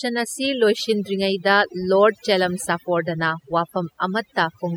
ꯑꯁꯤ ꯂꯣꯏꯁꯤꯟꯗ꯭ꯔꯤꯉꯩꯗ ꯂꯣꯔꯗ ꯆꯦꯜꯂꯝꯁꯐꯣꯔꯗꯅ ꯋꯥꯐꯝ ꯑꯃꯠꯇ